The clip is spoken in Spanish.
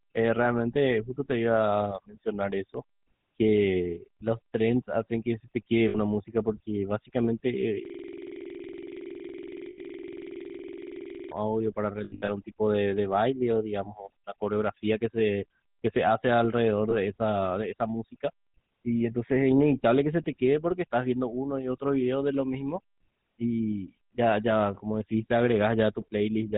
eh, realmente justo te iba a mencionar eso, que los trends hacen que se te quede una música porque básicamente eh, audio para realizar un tipo de, de baile o digamos una coreografía que se, que se hace alrededor esa, de esa música. Y entonces es inevitable que se te quede porque estás viendo uno y otro video de lo mismo y ya, ya, como decís, te agregas ya a tu playlist,